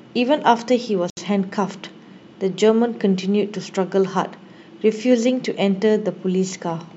even after he was handcuffed the German continued to struggle hard refusing to enter the police car